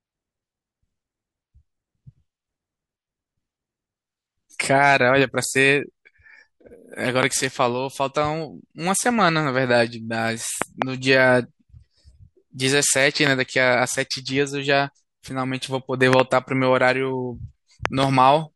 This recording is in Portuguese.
Cara, olha, para ser, agora que você falou, falta um- uma semana, na verdade, das, no dia 17, né, daqui a, a sete dias eu já finalmente vou poder voltar pro meu horário normal